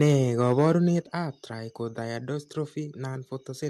Ne kaabarunetap Trichothiodystrophy nonphotosensitive?